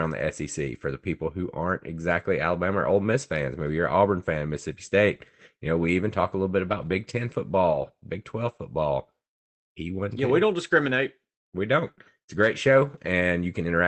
the SEC for the people who aren't exactly Alabama or Ole Miss fans. Maybe you're Auburn fan, Mississippi State. You know, we even talk a little bit about Big Ten football, Big Twelve football. He won. Yeah, we don't discriminate. We don't. It's a great show, and you can interact